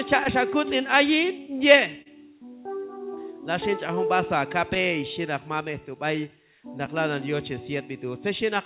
chạy xa kút xin ai yin Nye La xin chạy hông ba xa ká bê Xin ạc mạ mê tụ bay Nạc la nàn yô chế xiết bi tụ Xe xin ạc